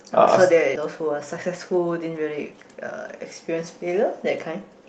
also that those who are successful didn't really uh experience payroll that kind